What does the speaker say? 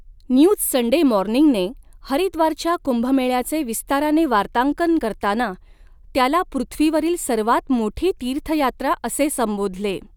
News Sunday मॉर्निंगने हरिद्वारच्या कुंभमेळ्याचे विस्ताराने वार्तांकन करताना, त्याला 'पृथ्वीवरील सर्वात मोठी तीर्थयात्रा' असे संबोधले.